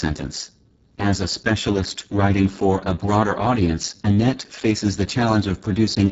sentence. As a specialist writing for a broader audience, Annette faces the challenge of producing